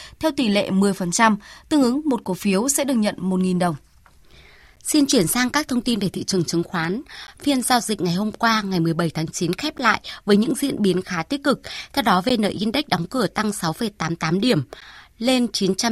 theo tỷ lệ 10%, tương ứng một cổ phiếu sẽ được nhận 1.000 đồng. Xin chuyển sang các thông tin về thị trường chứng khoán. Phiên giao dịch ngày hôm qua ngày 17 tháng 9 khép lại với những diễn biến khá tích cực. Theo đó, VN Index đóng cửa tăng 6,88 điểm lên